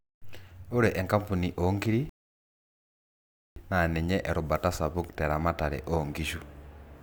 ore enkampuni oo inkirik naa ninye erubata sapuk te ramatare oo inkishu.